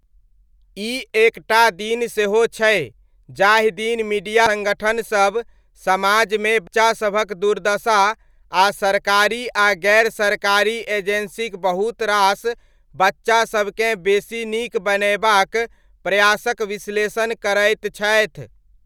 ई एक टा दिन सेहो छै जाहि दिन मीडिया सङ्गठनसब समाजमे बच्चासभक दुर्दशा आ सरकारी आ गैर सरकारी एजेन्सीक बहुतरास बच्चासबकेँ बेसी नीक बनयबाक प्रयासक विश्लेषण करैत छथि।